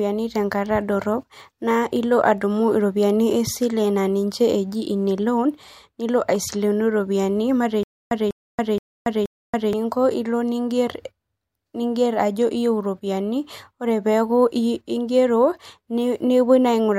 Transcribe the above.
iropiyiani tenkata dorop neeku ile adumu iropiyiani naaji ine loan nilo asilenu iropiyiani matejo nilo ningeer ajo iyieu iropiyiani ore peeku ingero nepuoi aing'uraa